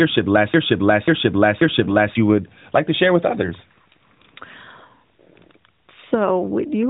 leadership you would like to share with others? also when you